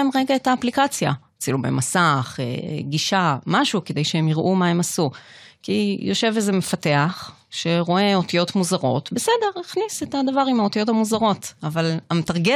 להם רגע את האפליקציה. צילומי מסך, אה, גישה, משהו, כדי שהם יראו מה הם עשו. כי יושב איזה מפתח שרואה אותיות מוזרות, בסדר, הכניס את הדבר עם האותיות המוזרות, אבל המתרגם